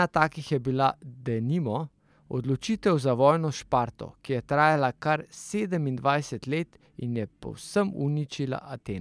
takih je bila, denimo, odločitev za vojno s Šparto, ki je trajala kar sedemindvajset let in je povsem uničila Atene.